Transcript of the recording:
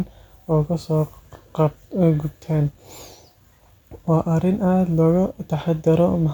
oo ka soo qubtaan. Waa arrin aad looga taxaddaro,